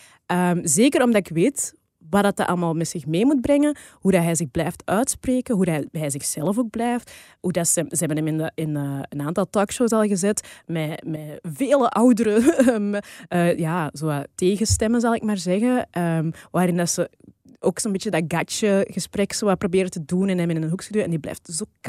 Ehm, zeker omdat ik weet wat dat allemaal met zich mee moet brengen, hoe dat hij zich blijft uitspreken, hoe hij, hij zichzelf ook blijft. Hoe dat ze, ze hebben hem in, eh, een aantal talkshows al gezet met, met vele oudere ehm, eh, ja, zo tegenstemmen, zal ik maar zeggen, ehm, waarin dat ze ook zo'n beetje dat gatje gesprek zo wat proberen te doen en hem in een hoek duwen. En die blijft zo